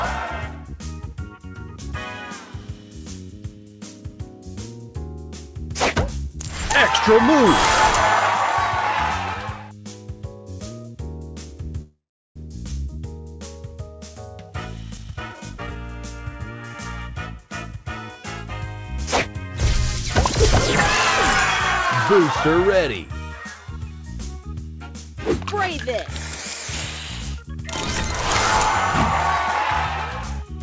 extra move. Booster ready. Spray this.